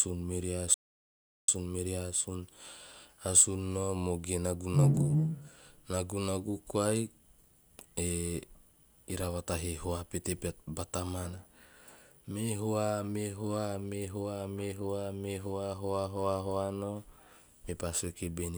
asun nao, mage nagunagu koai, e iravata hee hoa pete bata moana, me hoa, me hoa ma, mee hoa- hoa nao- nao, mepa sue kibene